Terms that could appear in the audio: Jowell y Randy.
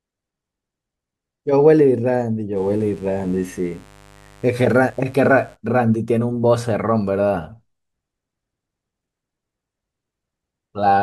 Jowell y Randy. Jowell y Randy, sí. Es que, Ra- es que Ra- Randy tiene un vocerrón, ¿verdad? Claro,